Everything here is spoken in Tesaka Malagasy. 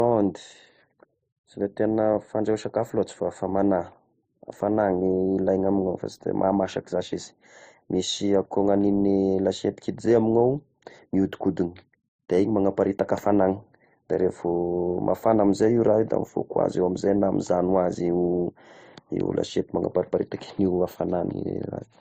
Micro-ondes, sy da tegna fandrahoa sakafo loatry fa famagnà, hafagnà ilaigna amin'io fa sy de mahasaky zashy izy, misy ako agn'igny lasety kidy izay ny amigny ao, mihodikodigny de igny manaparitaky hafagnana de revo mafagna amy izay io raha io da mivoaka ho azy ao amy izay na mizagno ho azy io-io lasety manampariparitaky io hafagnana io raha.